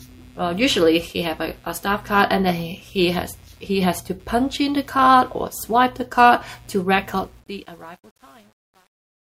well, usually he have a, a staff card and then he, he has he has to punch in the card or swipe the card to record the arrival time, right?